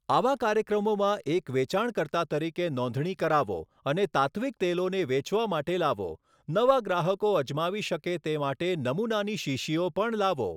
આવા કાર્યક્રમોમાં એક વેચાણકર્તા તરીકે નોંધણી કરાવો અને તાત્ત્વિક તેલોને વેચવા માટે લાવો, નવા ગ્રાહકો અજમાવી શકે તે માટે નમૂનાની શીશીઓ પણ લાવો.